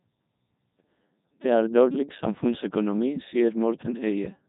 Det er dårlig samfunnsøkonomi, sier Morten Øye.